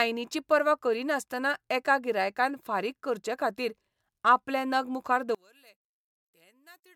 लायनीची पर्वा करिनासतना एका गिरायकान फारीक करचेखातीर आपले नग मुखार दवरले तेन्ना